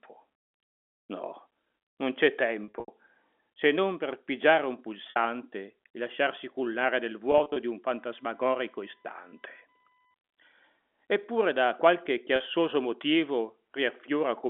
No, non c'è tempo, se non per pigiare un pulsante e lasciarsi cullare del vuoto di un fantasmagorico istante eppure da qualche chiassoso motivo riaffiora come